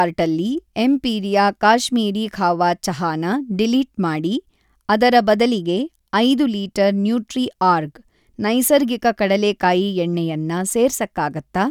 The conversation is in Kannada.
ಕಾರ್ಟಲ್ಲಿ ಎಂಪೀರಿಯಾ ಕಾಶ್ಮೀರೀ ಕಹ್ವಾ ಚಹಾನ ಡಿಲೀಟ್‌ ಮಾಡಿ ಅದರ ಬದಲಿಗೆ ಐದು ಲೀಟರ್ ನ್ಯೂಟ್ರಿಆರ್ಗ್ ನೈಸರ್ಗಿಕ ಕಡಲೆಕಾಯಿ ಎಣ್ಣೆಯನ್ನ ಸೇರ್ಸಕ್ಕಾಗತ್ತಾ